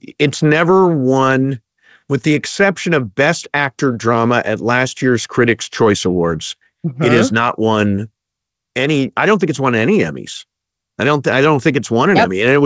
it's never won, with the exception of Best Actor Drama at last year's Critics' Choice Awards. It mm-hmm. has not won any. I don't think it's won any Emmys. I don't. Th- I don't think it's won an yep. Emmy, and it